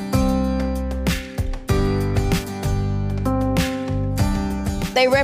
They